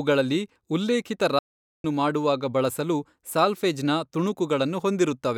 ಅವುಗಳಲ್ಲಿ ಉಲ್ಲೇಖಿತ ಮಾಡುವಾಗ ಬಳಸಲು ಸಾಲ್ಫೆಜ್ನ ತುಣುಕುಗಳನ್ನು ಹೊಂದಿರುತ್ತವೆ.